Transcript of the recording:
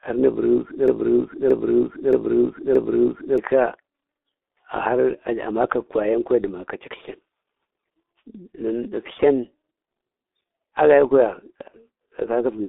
har naɓeri teka har amakan vayan kwaya kaka əgvi